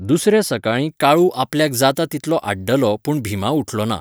दुसऱ्या सकाळीं काळू आपल्याक जाता तितलो आड्डलो पूण भिमा उठलो ना.